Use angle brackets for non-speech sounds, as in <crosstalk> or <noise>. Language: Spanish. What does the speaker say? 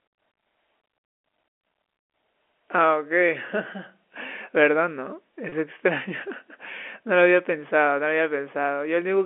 Ah, ok. ¿Verdad, no? Es extraño. <laughs> No lo había pensado, no lo había pensado. Yo lo